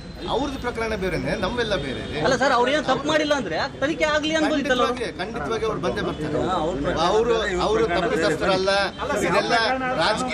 ಅವ್ರದ್ದು ಪ್ರಕರಣ ಬೇರೆನೆ ನಮ್ಮೆಲ್ಲ ಬೇರೆ ಅಲ್ಲ ಸರ್ ಏನು ತಪ್ಪು ಮಾಡಿಲ್ಲ ಅಂದ್ರೆ ತನಿಖೆ ಆಗಲಿ ಅಂತ ಖಂಡಿತವಾಗಿ ಅವ್ರು ಬಂದೇ ಬರ್ತಾರೆ ಅವರು ಅವರು ತಪ್ಪಿತಸ್ಥರಲ್ಲ ಇದೆಲ್ಲ ರಾಜಕೀಯ